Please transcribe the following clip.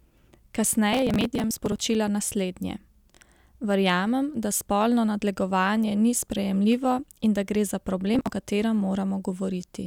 Kasneje je medijem sporočila naslednje: "Verjamem, da spolno nadlegovanje ni sprejemljivo in da gre za problem, o katerem moramo govoriti.